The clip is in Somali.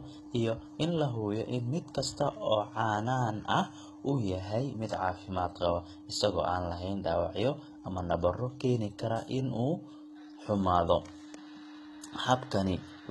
iyo in la hubiyo in mid kasta oo canaan ah uu yahay mid caafimaad qaba, isagoo aan lahayn dhaawacyo ama nabarro keeni kara in uu xumaado. Habkani